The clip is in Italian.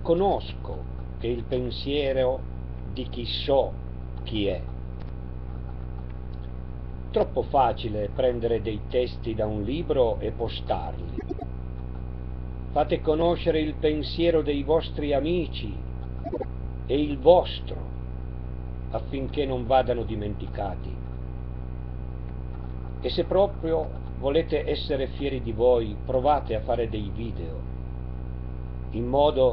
conosco che il pensiero di chi so chi è. Troppo facile prendere dei testi da un libro e postarli. Fate conoscere il pensiero dei vostri amici e il vostro affinché non vadano dimenticati. E se proprio volete essere fieri di voi, provate a fare dei video, in modo